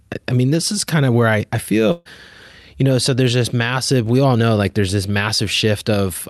I mean, this is kind of where I I feel. You know, so there's this massive. We all know, like, there's this massive shift of,